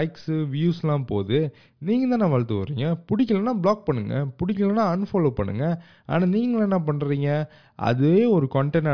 likes வியூஸ்லாம் போகுது நீங்கள் தானே வளர்த்து வர்றீங்க பிடிக்கலன்னா பிளாக் பண்ணுங்கள் பிடிக்கலன்னா அன்ஃபாலோ பண்ணுங்கள் ஆனால் நீங்களும் என்ன பண்ணுறீங்க அதே ஒரு கண்டென்ட்